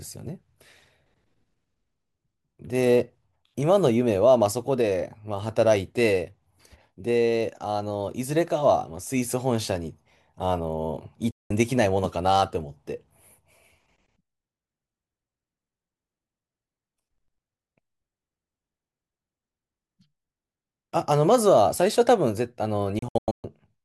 すよね。で、今の夢は、まあ、そこで、まあ、働いて、で、あの、いずれかは、まあ、スイス本社に、あの、移できないものかなって思って。あ、あの、まずは、最初は多分、ぜ、あの、日本、